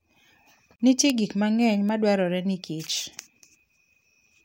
Nitie gik mang'eny madwarore ni kich.